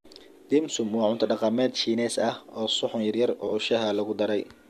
Dim sum waa cunto dhaqameed Shiinees ah oo ah suxuun yar yar oo shaaha lagu daray.